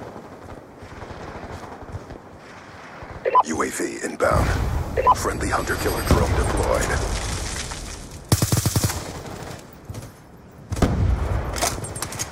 UAV inbound. Friendly hunter-killer drone deployed.